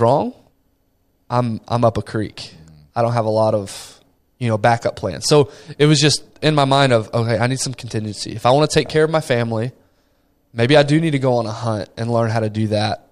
wrong, I'm I'm up a creek. I don't have a lot of you know backup plans. So it was just in my mind of okay, I need some contingency. If I want to take care of my family, maybe I do need to go on a hunt and learn how to do that